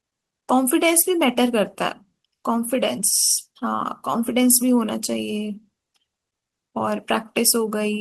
confidence भी matter करता है कॉन्फिडेंस हाँ कॉन्फिडेंस भी होना चाहिए और प्रैक्टिस हो गई